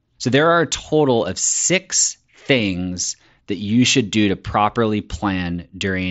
So there are a total of six things that you should do to properly plan during